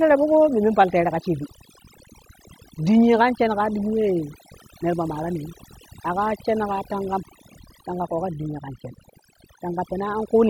ta rabogo memme in pal teere ka sheegu dinyi akan shen kaa digi wee neti po maarani yem aga shen ka tangam, tanga kooga dinyi kar shen tanga penaa an kuuni